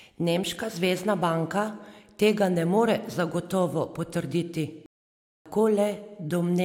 Nemška zvezna banka tega ne more zagotovo potrditi: Lahko le